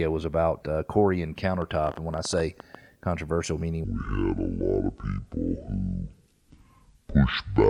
was about uh, Corian countertop. And when I say controversial, meaning we had a lot of people who push